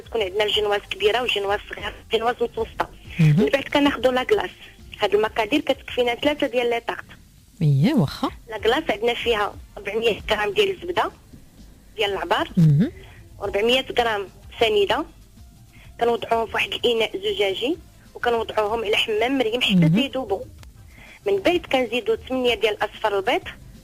كتكون عندنا الجنواز كبيره وجنواز صغيره جنواز متوسطه من بعد كناخدو لاكلاص هاد المقادير كتكفينا ثلاثه ديال لي طارت ايه واخا لاكلاص عندنا فيها 400 غرام ديال الزبده ديال العبار 400 غرام سنيده كنوضعوهم في واحد الاناء زجاجي وكنوضعوهم على حمام مريم حتى تيذوبوا من بعد كنزيدوا 8 ديال اصفر البيض